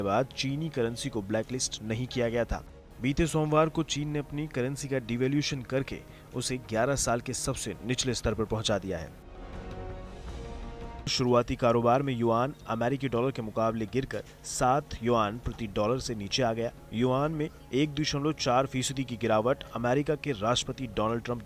बाद चीनी करेंसी को ब्लैकलिस्ट नहीं किया गया था बीते सोमवार को चीन ने अपनी करेंसी का डिवेल्यूशन करके उसे 11 साल के सबसे निचले स्तर पर पहुंचा दिया है शुरुआती कारोबार में युआन अमेरिकी डॉलर के मुकाबले गिरकर सात युआन प्रति डॉलर से नीचे आ गया युआन में एक दशमलव चार फीसदी की गिरावट अमेरिका के राष्ट्रपति डोनाल्ड ट्रंप